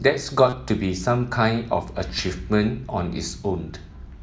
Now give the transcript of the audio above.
that's got to be some kind of achievement on its owned